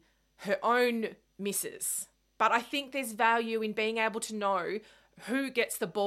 her own misses. But I think there's value in being able to know who gets the ball